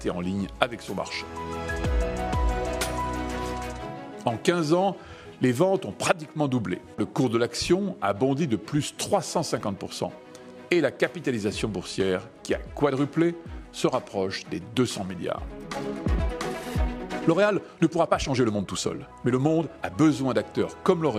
en ligne avec son marché. En 15 ans, les ventes ont pratiquement doublé. Le cours de l'action a bondi de plus 350% et la capitalisation boursière, qui a quadruplé, se rapproche des 200 milliards. L'Oréal ne pourra pas changer le monde tout seul, mais le monde a besoin d'acteurs comme